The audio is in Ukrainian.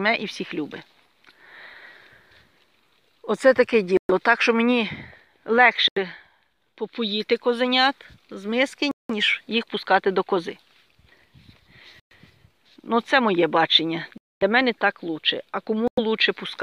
і всіх любить. Оце таке діло. Так що мені легше попоїти козенят з миски, ніж їх пускати до кози. Ну, це моє бачення. Для мене так краще. А кому краще пускати,